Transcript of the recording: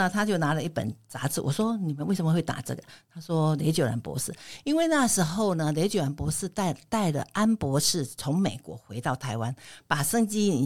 呢，他就拿了一本杂志，我说：“你们为什么会打这个？”他说：“雷九然博士，因为那时候呢，雷九然博士带带了安博士从美国回到台湾，把生机饮